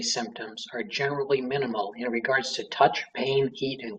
symptoms are generally minimal in regards to touch, pain, heat, and